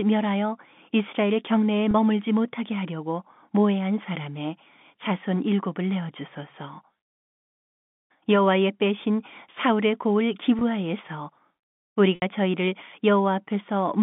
멸하여 이스라엘 경내에 머물지 못하게 하려고 모해한 사람의 자손 일곱을 내어 주소서. 여호와의 빼신 사울의 고을 기부하에서 우리가 저희를 여호와 앞에서